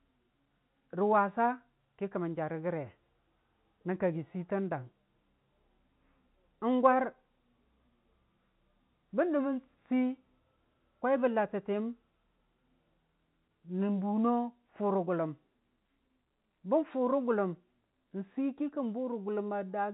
rə wasa ki kəmən jarə gəre, nən kagi siitang dang. Wgwar, bən dəmən sii kwai bə latətiyəm, nən bu no fʊ rə gʊlləm, bən fʊ rə gʊlləm, n'Sii ki kən bʊ rə gʊlləm a daa